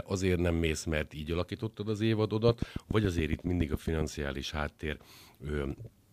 azért nem mész, mert így alakítottad az évadodat, vagy azért itt mindig a financiális háttér ö,